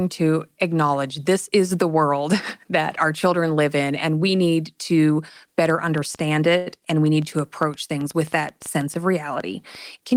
to acknowledge this is the world that our children live in and we need to better understand it and we need to approach things with that sense of reality. Can you give